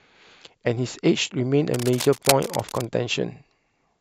and his age remain a major point of contention